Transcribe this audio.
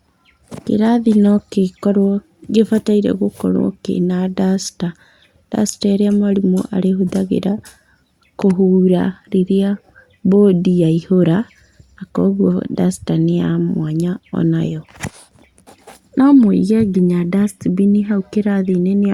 Kĩrathi no gĩkoruo nĩ gibataire gũkorũo kĩna duster, duster ĩrĩa mwarimu arĩtũmagĩra kũhura rĩrĩa board yaihũra kũhũra koguo duster nĩ ya mwanya onayo. No mwige nginya dustbin hau kĩrathi-inĩ nĩ